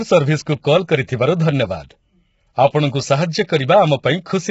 ସର୍ଭିସକୁ call କରିଥିବାରୁ ଧନ୍ୟବାଦ । ଆପଣଙ୍କୁ ସାହାଯ୍ୟ କରିବା ଆମ ପାଇଁ ଖୁସିର